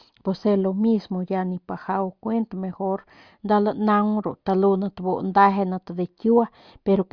pues es lo mismo ya nip bajau kuent mejor nda lanaung ru talundat bu ndejendat de kiua pero